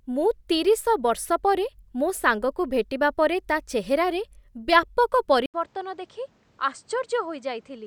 ମୁଁ ତିରିଶ ବର୍ଷ ପରେ ମୋ ସାଙ୍ଗକୁ ଭେଟିବା ପରେ ତା' ଚେହେରାରେ ବ୍ୟାପକ ପରିବର୍ତ୍ତନ ଦେଖି ଆଶ୍ଚର୍ଯ୍ୟ ହୋଇଯାଇଥିଲି।